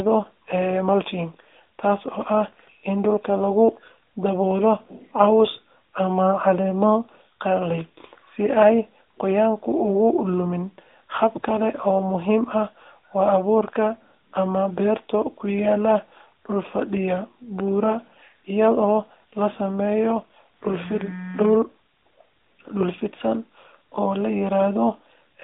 “mulching,” taas oo ah in dhulka lagu daboolo caws ama caleemo qalalay si aan qoyaanku uga lumin. Hab kale oo muhiim ah waa abuurka ama beero ku yaalla dhul fadhiya buuraha, iyadoo la sameeyo dhul fidsan oo la yiraahdo